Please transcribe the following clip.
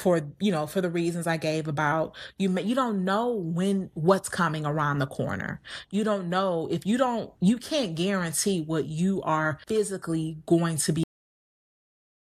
for you know for the reasons I gave about you. You don't know when what's coming around the corner. You don't know if you don't, you can't guarantee what you are physically going to be bodies